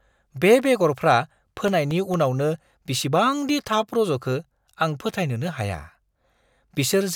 बे बेगरफ्रा फोनायनि उनावनो बिसिबांदि थाब रज'खो आं फोथायनोनो हाया। बिसोर